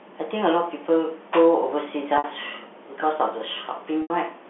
I think a lot of people go overseas just because of the shopping right